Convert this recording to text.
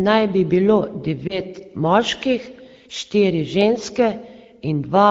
naj bi bilo devet moških, štiri ženske in dva